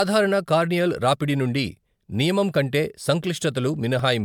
సాధారణ కార్నియల్ రాపిడి నుండి నియమం కంటే సంక్లిష్టతలు మినహాయింపు.